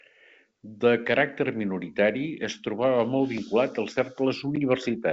De caràcter minoritari, es trobava molt vinculat als cercles universitaris.